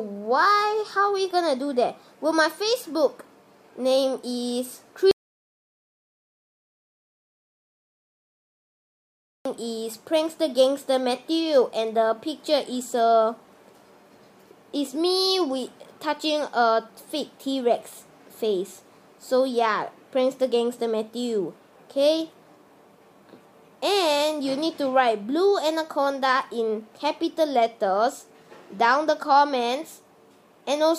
why how we gonna do that? Well my Facebook name is Chris name is prankster gangster Matthew, and the picture is a uh, is me with touching a fake T Rex face. So yeah, prankster gangster Matthew. Okay. And you need to write blue anaconda in capital letters down the comments and